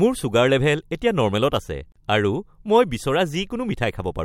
মোৰ sugar level এতিয়া নৰ্মেলত আছে আৰু মই বিচৰা যিকোনো মিঠাই খাব